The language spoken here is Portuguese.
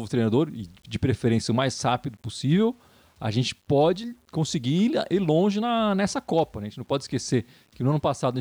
treinador, e de preferência o mais rápido possível, a gente pode conseguir ir longe na, nessa Copa. Né? A gente não pode esquecer que no ano passado a